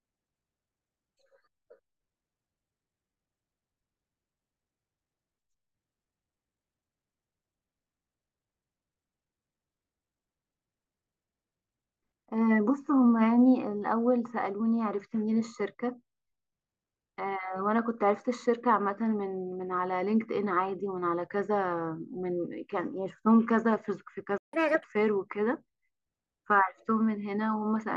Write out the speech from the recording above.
آه، بص هما يعني الأول سألوني عرفت منين الشركة آه، وأنا كنت عرفت الشركة عامة من من على لينكد إن عادي ومن على كذا من كان يعني شفتهم كذا في في كذا جوب فير وكده فعرفتهم من هنا وهم